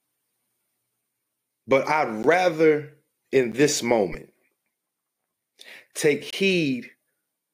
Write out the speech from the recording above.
But I'd rather in this moment take heed